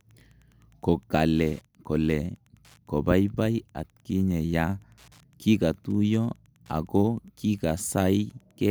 kokale kole kobaybay atkinye ya kikatuiyo akokikaasaay